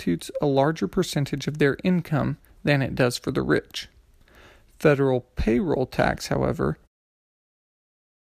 a larger percentage of their income than it does for the rich. Federal payroll tax, however, is a flat tax.